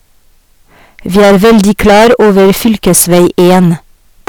- Vi er veldig klar over fylkesvei 1 -